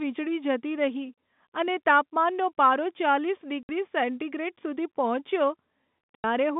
વીજળી જતી રહી અને તાપમાનનો પારો ચાલીસ ડિગ્રી સેન્ટીગ્રેડ સુધી પહોંચ્યો, ત્યારે